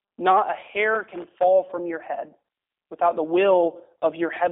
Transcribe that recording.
Not a hair can fall from your head without the will of your